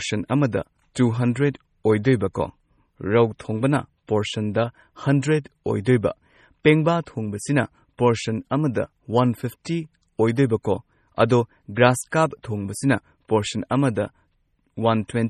portion ꯑꯃꯗ two hundred ꯑꯣꯏꯗꯣꯏꯕꯀꯣ ꯔꯧ ꯊꯣꯡꯕꯅ ꯄꯣꯔꯁꯟꯗ ꯍꯟꯗ꯭ꯔꯦꯗ ꯑꯣꯏꯗꯣꯏꯕ ꯄꯦꯡꯕꯥ ꯊꯣꯡꯕꯁꯤꯅ ꯄꯣꯔꯁꯟ ꯑꯃꯗ ꯋꯥꯟ ꯐꯤꯐꯇꯤ ꯑꯣꯏꯗꯣꯏꯕꯀꯣ ꯑꯗꯣ ꯒ꯭ꯔꯥꯁꯀꯥꯞ ꯊꯣꯡꯕꯁꯤꯅ ꯄꯣꯔꯁꯟ ꯑꯃꯗ ꯋꯥꯟ ꯇ꯭ꯋꯦꯟꯇꯤ